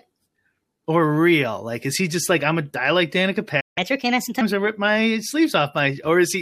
or real? Like, is he just like I'm a I like Danica Patrick, and I sometimes I rip my sleeves off my, or is